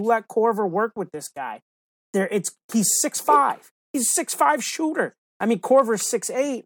let Korver work with this guy. There, it's he's six five. He's six five shooter. I mean, Korver's six eight,